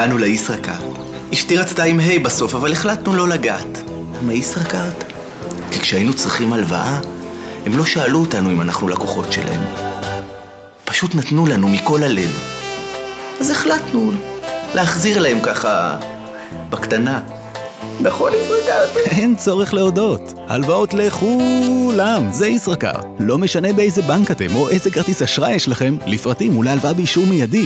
קראנו לה ישראכרט. אשתי רצתה עם ה' בסוף, אבל החלטנו לא לגעת. למה ישראכרט? כי כשהיינו צריכים הלוואה, הם לא שאלו אותנו אם אנחנו לקוחות שלהם. פשוט נתנו לנו מכל הלב. אז החלטנו להחזיר להם ככה, בקטנה. בכל ישראכרט. אין צורך להודות. הלוואות לכולם, זה ישראכרט. לא משנה באיזה בנק אתם או איזה כרטיס אשראי יש לכם, לפרטים ולהלוואה באישור מיידי,